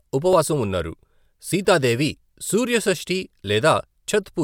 ఉపవాసం ఉన్నారు, సీతాదేవి సూర్య షష్ఠి లేదా ఛత్